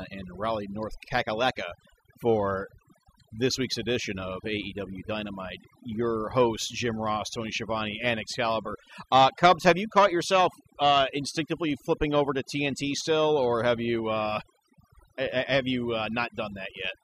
in Raleigh, North Carolina, for this week's edition of AEW Dynamite. Your host, Jim Ross, Tony Schiavone, and Excalibur. Uh, Cubs, have you caught yourself uh, instinctively flipping over to TNT still, or have you uh, have you uh, not done that yet?